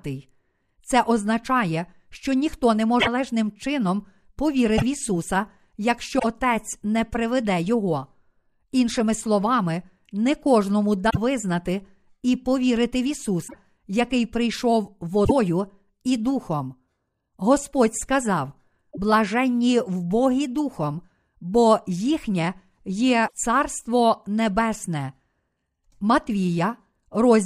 Це означає, що ніхто не може належним чином повірити в Ісуса, якщо Отець не приведе Його. Іншими словами, не кожному дано визнати і повірити в Ісуса, який прийшов водою і духом. Господь сказав: блаженні в Богі духом, бо їхнє є Царство Небесне. Матвія, розділ